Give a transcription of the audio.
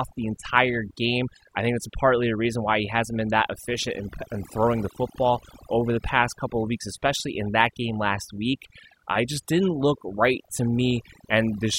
the entire game. I think it's partly the reason why he hasn't been that efficient in, in throwing the football over the past couple of weeks, especially in that game last week. Uh, I just didn't look right to me. And the